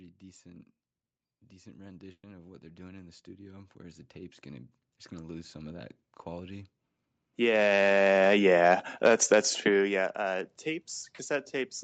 decent decent rendition of what they're doing in the studio? Whereas the tape's gonna it's gonna lose some of that quality. Yeah, yeah, that's that's true. Yeah, uh, tapes, cassette tapes